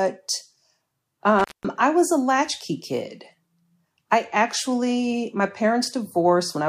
um, I was a latchkey kid. I actually, my parents divorced when I